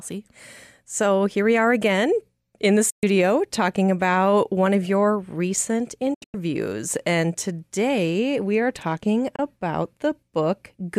Chelsea. So here we are again in the studio talking about one of your recent interviews. And today we are talking about the book